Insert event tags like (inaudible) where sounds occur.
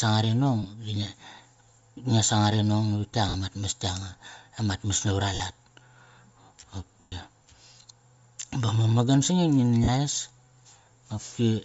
sangar e nong, di ngia, ngia sangar e nong navat yanga mat mas yanga. Amat mas navar alat, qopki. (noise) Ba mamagan sange ngi na ngia es. Qopki